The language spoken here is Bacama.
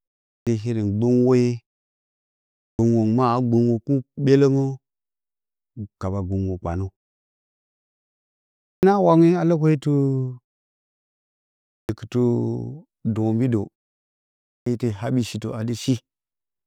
sai gbɨnwe gbəwongɨ a gɓɨwe a ɓelləgə ka ɓa gbɨngwo ɓanə nan wange a loka tɨ likə tɨ dombiɗə yete habye shitə a dɨ shi